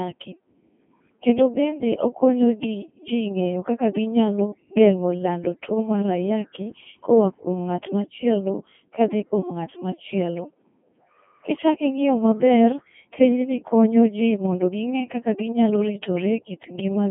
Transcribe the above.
ayaki. Kendo bende okonyo gi jii ng'eyo kaka ginyako geng'o lando tuo mar ayako koa kuom ng'at machiel kadhi kuom ng'at machielo. Kichaki ng'iyo maber tijni konyo jii mondo ging'e kaka ginyalo ritore e kit ngimagi